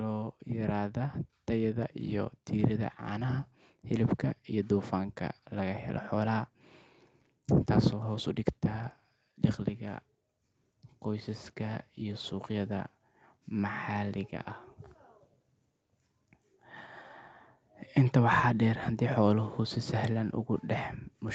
kalo yaraada iridaa caanaha iyo dufaanka laga helo xolaha taaso hos udigta diqliga qosaska iyo suqyadha maxa degaa ah inta wa deer xolohu sifican ugu dax